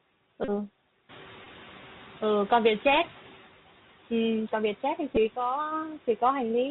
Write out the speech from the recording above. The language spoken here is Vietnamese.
Ừ ừ còn Vietjet ừ, còn Vietjet thì chỉ có chỉ có hành lý